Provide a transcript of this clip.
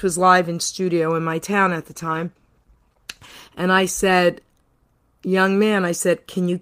was live in studio in my town at the time. And I said, Young man, I said, can you